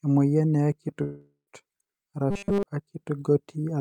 Emoyian e Acute arashu acute gouty